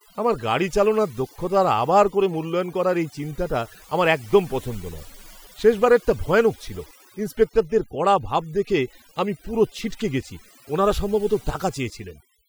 আমার গাড়ি চালানোর দক্ষতার আবার করে মূল্যায়ন করার এই চিন্তাটা আমার একদম পছন্দ নয়। শেষবারেরটা ভয়ানক ছিল! ইন্সপেক্টরদের কড়া ভাব দেখে আমি পুরো ছিটকে গেছি, ওনারা সম্ভবত টাকা চেয়েছিলেন!